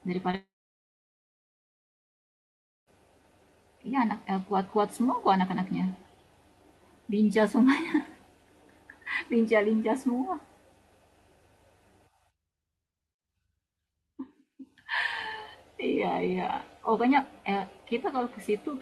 daripada Iya, anak eh, kuat-kuat semua kok anak-anaknya. Lincah semuanya, lincah-lincah semua. Iya, iya. Pokoknya eh, kita kalau ke situ